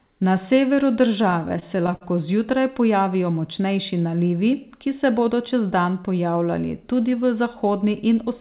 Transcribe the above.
Na severu države se lahko zjutraj pojavijo močnejši nalivi, ki se bodo čez dan pojavljali tudi v zahodni in